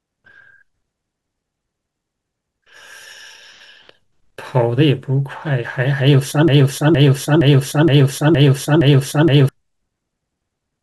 跑的也不快，还还有三